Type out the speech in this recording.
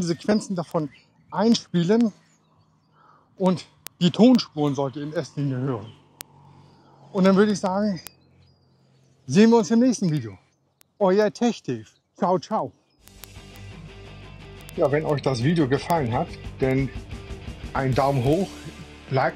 Sequenzen davon einspielen und die Tonspuren sollt ihr in erster Linie hören. Und dann würde ich sagen, sehen wir uns im nächsten Video. Euer TechTief. Ciao, ciao. Ja, wenn euch das Video gefallen hat, dann ein Daumen hoch liked